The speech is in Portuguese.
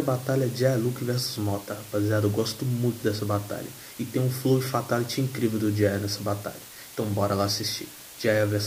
batalha é Dialuk versus Mota, rapaziada. Eu gosto muito dessa batalha. E tem um flow e fatality incrível do Dia nessa batalha. Então bora lá assistir. Jaya versus